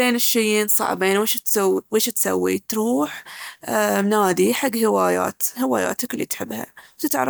الشيين صعبين ويش تسوي؟ تروح أ- نادي حق هوايات- هواياتك اللي تحبها وتتعرف